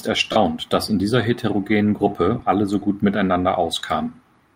erstaunt, dass in dieser heterogenen Gruppe alle so gut miteinander auskamen.